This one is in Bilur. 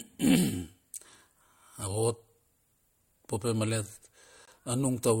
a vot pope malet anung